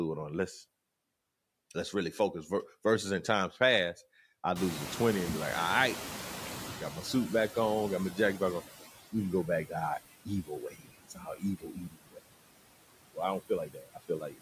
on let's let's really focus versus in times past I lose the 20 and be like, all right, got my suit back on, got my jacket back on. We can go back to our evil ways, our evil eating ways. Well, I don't feel like that. I feel like,